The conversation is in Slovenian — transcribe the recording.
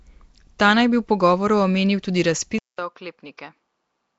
Ta naj bi v pogovoru omenil tudi razpis za oklepnike.